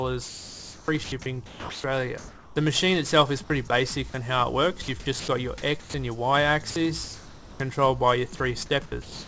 free shipping to Australia. The machine itself is pretty basic on how it works. You've just got your X and your Y axes controlled by your three steppers.